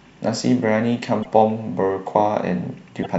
Nasi Briyani Kambing Apom Berkuah and